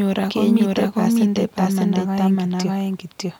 Kenyor akomitei percent taman ak aeng kityo